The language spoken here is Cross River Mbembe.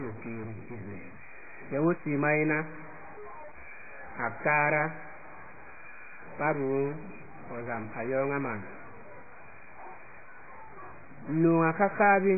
okeri onong eya bi te okeri nden, kewor osi mayina akara pa arrong osam ayonga maan, nronga kaab-kaabbi